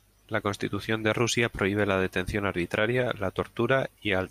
La constitución de Rusia prohíbe la detención arbitraria, la tortura y al